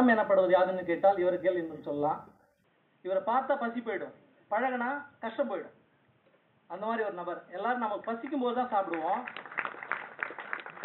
எனப்படுவது யாதுன்னு கேட்டால் இவர் கேள்வி என்று சொல்லலாம் இவரை பார்த்தா பசி போயிடும் பழகினா கஷ்டம் போயிடும் அந்த மாதிரி ஒரு நபர் எல்லாரும் நம்ம பசிக்கும் போது தான் சாப்பிடுவோம்